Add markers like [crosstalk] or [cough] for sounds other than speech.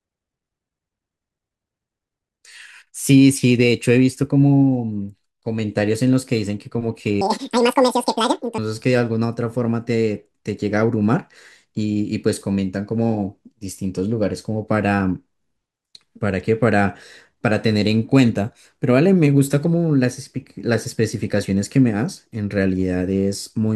sí, sí, de hecho he visto como mm, comentarios en los que dicen que como que [laughs] hay más comercios que playa, entonces que de alguna otra forma te, te llega a abrumar y, y pues comentan como distintos lugares como para, ¿para qué? Para, para tener en cuenta. Pero vale, me gusta como las, espe- las especificaciones que me das, en realidad es muy,